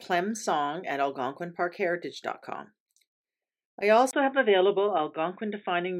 clemsong at algonquinparkheritage.com. I also have available Algonquin Defining